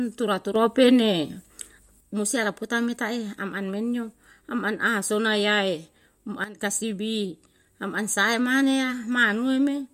antura turape ne musi araputa me tai am an men yo, am an asona yae, am an kasibi, am an asae mane ya, manuwe me